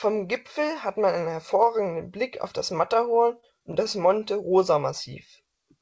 Vom Gipfel hat man einen hervorragenden Blick auf das Matterhorn und das Monte-Rosa-Massiv.